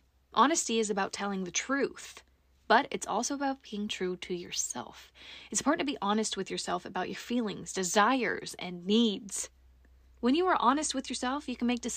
Honesty is about telling the truth but it's also about being true to yourself. It's important to be honest with yourself about your feelings, desires, and needs. When you are honest with yourself, you can make